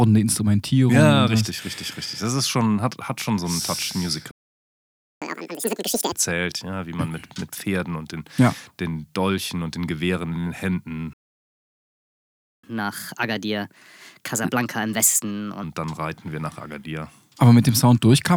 Instrumentierung. Ja, richtig, richtig, richtig. Das ist schon, hat, hat schon so einen Touch-Musical auch an, an sich. Und es wird eine Geschichte erzählt, ja, wie man mit, mit Pferden und den, ja. den Dolchen und den Gewehren in den Händen nach Agadir, Casablanca ja. im Westen und dann reiten wir nach Agadir. Aber mit dem Sound durch kam